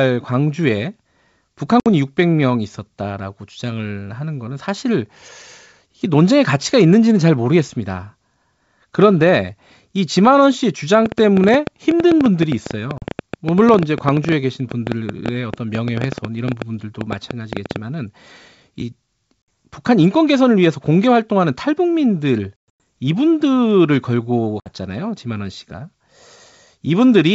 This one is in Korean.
광주에 북한군이 600명 있었다라고 주장을 하는 거는 사실 이게 논쟁의 가치가 있는지는 잘 모르겠습니다. 그런데 이 지만원 씨의 주장 때문에 힘든 분들이 있어요. 뭐, 물론 이제 광주에 계신 분들의 어떤 명예훼손 이런 부분들도 마찬가지겠지만은 이 북한 인권 개선을 위해서 공개 활동하는 탈북민들 이분들을 걸고 갔잖아요. 지만원 씨가. 이분들이